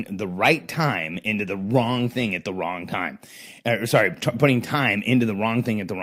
the right time into the wrong thing at the wrong time. Uh, sorry, putting time into the wrong thing at the